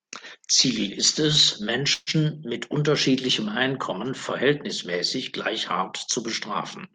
Ziel ist es, Menschen mit unterschiedlichem Einkommen verhältnismäßig gleich hart zu bestrafen.